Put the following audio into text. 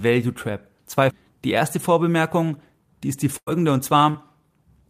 Value Trap? Zwei Die erste Vorbemerkung, die ist die folgende und zwar,